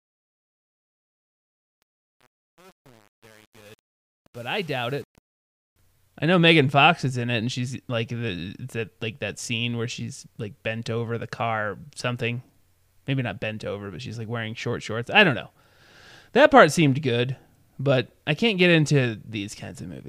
Transformers movie. My wife Kelsey says the first one is very good, but I doubt it. I know Megan Fox is in it, and she's like the, that like that scene where she's like bent over the car, something. Maybe not bent over, but she's like wearing short shorts. I don't know. That part seemed good, but I can't get into these kinds of movies.